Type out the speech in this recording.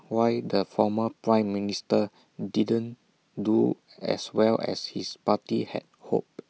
why the former Prime Minister didn't do as well as his party had hoped